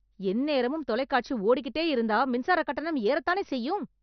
எந்நேரமும் தொலைகாட்சி ஓடிக்கிட்டே இருந்தா மின்சாரக் கட்டணம் ஏறத்தானே செய்யும்...